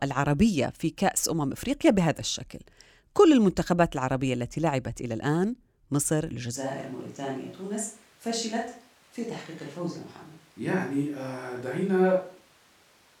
العربية في كأس أمم إفريقيا بهذا الشكل كل المنتخبات العربية التي لعبت إلى الآن مصر، الجزائر، موريتانيا، تونس فشلت في تحقيق الفوز يا محمد يعني آه، دعينا